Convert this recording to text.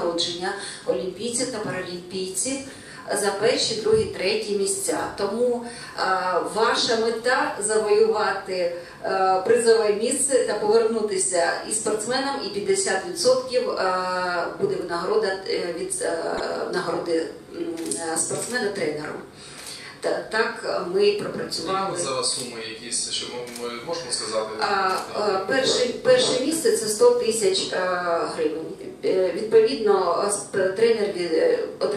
нагородження олімпійців та паралімпійців за перші, другі, треті місця. Тому е, ваша мета завоювати е, призове місце та повернутися і спортсменам, і 50% е, буде нагорода е, від е, нагороди е, спортсмена тренеру. Та Так ми пропрацювали зараз суми якісь, що ми можемо сказати? А, перше, перше місце це 100 тисяч гривень. Е, відповідно, тренер е,